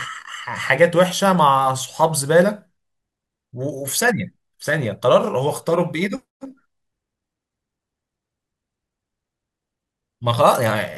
ح- حاجات وحشه مع صحاب زباله و- وفي ثانيه في ثانيه قرار هو اختاره بايده ما خلاص يعني